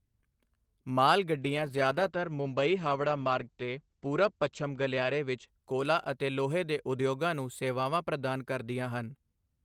ਮਾਲ ਗੱਡੀਆਂ ਜ਼ਿਆਦਾਤਰ ਮੁੰਬਈ ਹਾਵੜਾ ਮਾਰਗ 'ਤੇ ਪੂਰਬ ਪੱਛਮ ਗਲਿਆਰੇ ਵਿੱਚ ਕੋਲਾ ਅਤੇ ਲੋਹੇ ਦੇ ਉਦਯੋਗਾਂ ਨੂੰ ਸੇਵਾਵਾਂ ਪ੍ਰਦਾਨ ਕਰਦੀਆਂ ਹਨ।